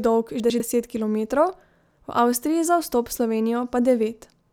dolg že deset kilometrov, v Avstriji za vstop v Slovenijo pa devet.